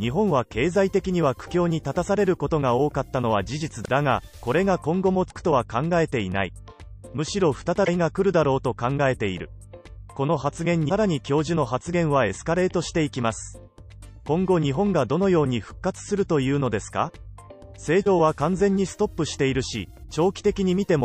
日本は経済的には苦境に立たされることが多かったのは事実だが、これが今後もくとは考えていない。むしろ再代が来るだろうと考えている。この発言さらに教授の発言はエスカレートしていきます。今後日本がどのように復活するというのですか成長は完全にストップしているし、長期的に見て